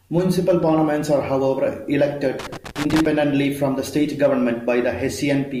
Municipal parliaments are, however, elected independently from the state government by the Hessian